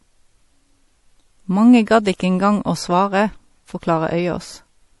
Mange gadd ikke engang å svare , forklarer Øyaas.